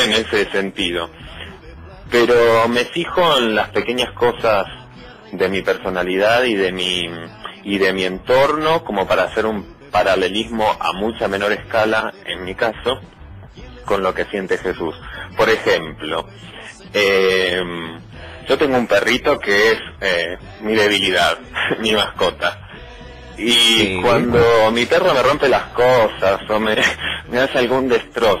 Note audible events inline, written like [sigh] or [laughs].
en ese sentido pero me fijo en las pequeñas cosas de mi personalidad y de mi y de mi entorno como para hacer un paralelismo a mucha menor escala en mi caso con lo que siente Jesús por ejemplo em, yo tengo un perrito que es eh, mi debilidad [laughs] mi mascota y cuando mi perro me rompe las cosas o me, [laughs] me hace algún destrozo